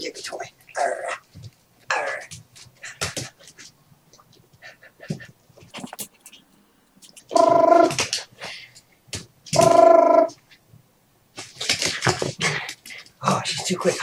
get the toy. Arr, arr. Oh, she's too quick,